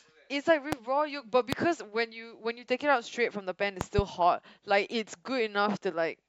in fact with raw you but because when you when you take it out straight from the pan it's still hot like it's good enough to like